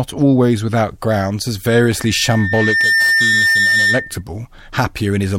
not always without grounds, as variously shambolic, extremist, and unelectable, happier in his